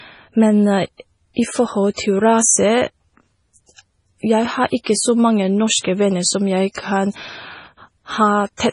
Men i forhold til rase, jeg har ikke så mange norske venner som jeg kan ha ha tett